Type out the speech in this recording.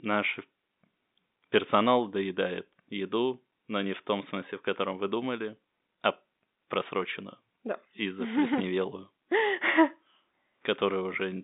наш персонал доедает еду, но не в том смысле, в котором вы думали, а просроченную. Да. И заплесневелую. Которая уже